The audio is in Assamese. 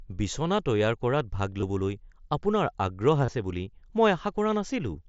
বিছনা তৈয়াৰ কৰাত ভাগ ল’বলৈ আপোনাৰ আগ্ৰহ আছে বুলি মই আশা কৰা নাছিলোঁ।